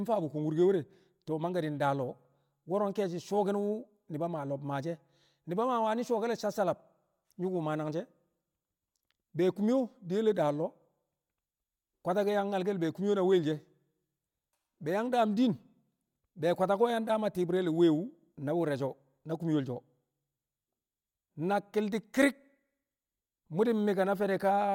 mfaa bu̱ kong wurke we̱re̱ to̱o̱ mangke̱ di̱ daa lo̱o̱ wo̱ro̱, nke̱e̱shi̱ su̱wo̱ki̱n wu̱ nu̱ba Maa lo̱b maashi̱ e̱. Nu̱ba Maa wani̱ su̱wo̱ke̱l le̱ sassalab nyi̱ maa nangji̱ e̱ be kumyo diyel le̱ daal lọo̱ kwatake yang nyalke̱l be kumyo na weyel she̱ be yang daam din be kwatake wu̱ yang daam a ti̱i̱bi̱re̱ re̱ weye wu̱ na wu̱r re̱ she̱, na kumyo le̱ she̱ na ki̱lti̱ki̱ri̱k mu̱ di̱ mi̱ki̱n na fe̱de̱ ka